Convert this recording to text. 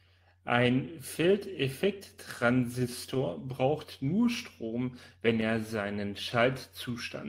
Ein Feldeffekttransistor braucht nur Strom, wenn er seinen Schaltzustand